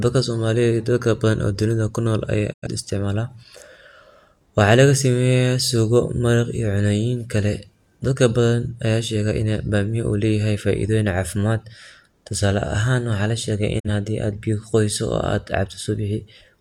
dadka somaliyeet iyo dadka bathana dunitha kunol aya u istcmahalah waxalasameeyah sugoo maraq iyo malayinkali dadkali waxay sheegen inu faitha oo leeyahay iyo cafimad tusaali ahaan waxalsheegi biyakaqotheysoh aad cabtoh subixi